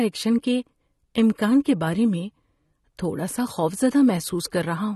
Correction کے امکان کے بارے میں تھوڑا سا خوفزدہ محسوس کر رہا ہوں۔